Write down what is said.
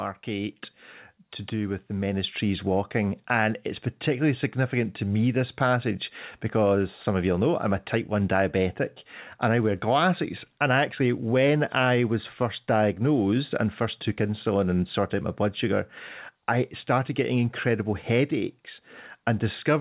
Mark 8, to do with the men as trees walking. And it's particularly significant to me, this passage, because some of you'll know I'm a type 1 diabetic and I wear glasses. And actually, when I was first diagnosed and first took insulin and sorted out my blood sugar, I started getting incredible headaches and discovered